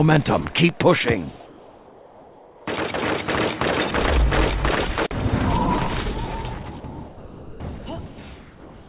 momentum. Keep pushing.